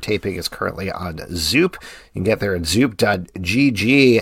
taping, it's currently on Zoop. You can get there at zoop.gg